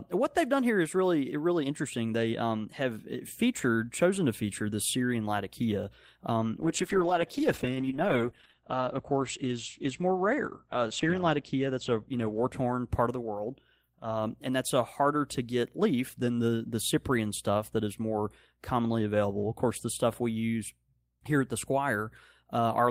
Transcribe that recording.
what they've done here is really really interesting. They um, have uh, featured chosen to feature the Syrian Latakia, um, which if you're a Latakia fan, you know. Uh, of course, is is more rare. Uh, Syrian yeah. Latakia, that's a you know war torn part of the world. Um, and that's a harder to get leaf than the the Cyprian stuff that is more commonly available. Of course, the stuff we use here at the Squire, uh, our